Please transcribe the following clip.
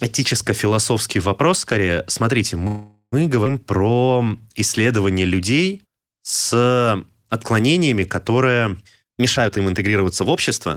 этическо-философский вопрос скорее. Смотрите, мы говорим про исследование людей с отклонениями, которые мешают им интегрироваться в общество,